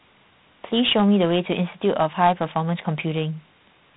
please show me the way to Institute of High Performance Computing